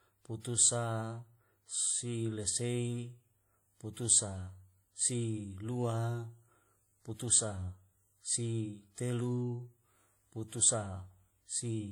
putusa si lesei, putusa si lua, putusa si telu, putusa si